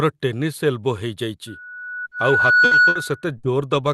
ମୋର tennis elbow ହେଇଯାଇଚି, ଆଉ ହାତ ଉପରେ ସେତେ ଜୋର୍ ଦବା